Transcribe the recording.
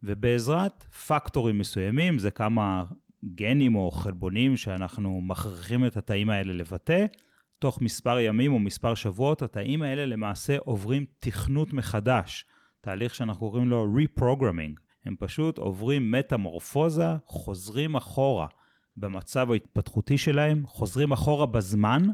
ובעזרת פקטורים מסוימים, זה כמה גנים או חלבונים שאנחנו מכריחים את התאים האלה לבטא, תוך מספר ימים או מספר שבועות, התאים האלה למעשה עוברים תכנות מחדש, תהליך שאנחנו קוראים לו reprogramming. הם פשוט עוברים מטמורפוזה, חוזרים אחורה במצב ההתפתחותי שלהם, חוזרים אחורה בזמן,